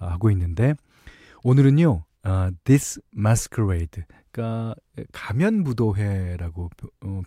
아, 하고 있는데 오늘은요, 어, This Masquerade, 그러니까 가면 무도회라고 어,